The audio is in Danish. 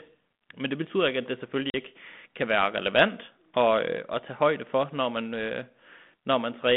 Men det betyder ikke, at det selvfølgelig ikke kan være relevant at, øh, at tage højde for, når man, øh, når man træner,